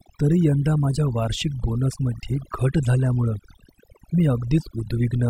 तरी यंदा माझ्या वार्षिक बोनसमध्ये घट झाल्यामुळं मी अगदीच उद्विग्न